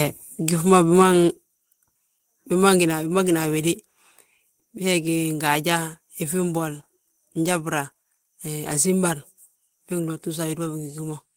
he gyíŧi ma bigi ma bina a wéde, hee gí ngaaja, yíŧi mbol, njabra, he asínbar, bég bindúbatu a wédi ma bingi gí mo.